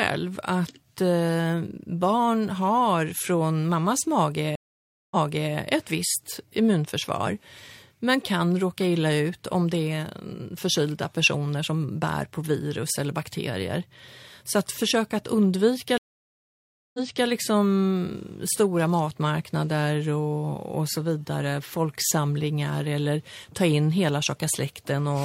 själv. Att eh, barn har från mammas mage ett visst immunförsvar men kan råka illa ut om det är förkylda personer som bär på virus eller bakterier. Så att försöka att undvika liksom stora matmarknader och, och så vidare, folksamlingar eller ta in hela tjocka släkten och,